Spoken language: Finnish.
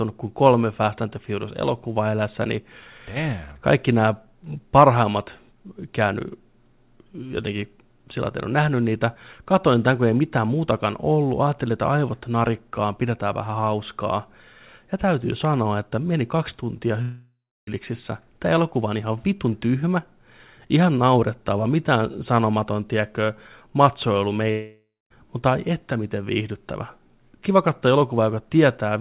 kuin kolme Fast and the Furious-elokuvaa elässäni. Damn. Kaikki nämä parhaimmat käänny jotenkin sillä en ole nähnyt niitä. Katoin tämän, kun ei mitään muutakaan ollut. Ajattelin, että aivot narikkaan, pidetään vähän hauskaa. Ja täytyy sanoa, että meni kaksi tuntia fiiliksissä. Tämä elokuva on ihan vitun tyhmä, ihan naurettava, mitään sanomaton, tiedätkö, matsoilumeininki, mutta ai että miten viihdyttävä. Kiva katsoa elokuvaa, joka tietää